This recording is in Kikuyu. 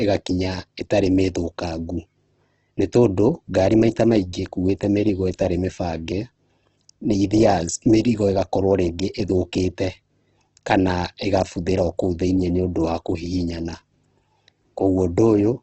ĩgakinya ĩtarĩ mĩthũkangu, nĩ tondũ ngari maita maingĩ ĩkuĩte mĩrigo ĩtarĩ mĩbange, nĩithiyaga mĩrigo rĩngĩ ĩgakorwo ĩthũkĩte kana ĩgabuthĩra o kuo thĩinĩ nĩũndũ wa kũhihinyana. Koguo ũndũ ũyũ